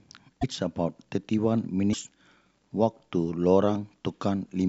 it's about thirty one minutes' walk to Lorong Tukang